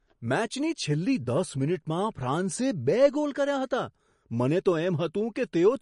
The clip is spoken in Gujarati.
મેચની છેલ્લી દસ મિનિટમાં ફ્રાન્સે બે ગોલ કર્યા હતા. મને તો એમ હતું કે તેઓ